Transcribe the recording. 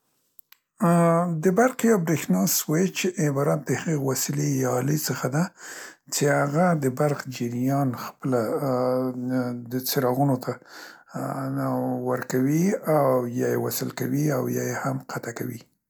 ا، د برق یا برښنا سویچ، عبارت د هغې وسیلې یا الې څخه ده څې هغه د برق جریان خپله ا، ا، د، د څراغونو ته ورکوي یا یې وصل کوي یا یې هم قطع کوي.